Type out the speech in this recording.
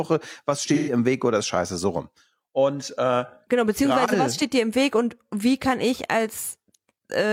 Woche, was steht im Weg oder ist scheiße, so rum. Und äh, genau, beziehungsweise grade, was steht dir im Weg und wie kann ich als äh,